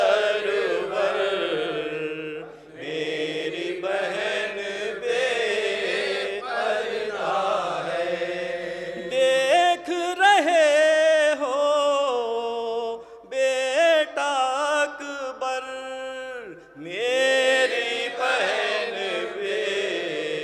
میری بہن پہ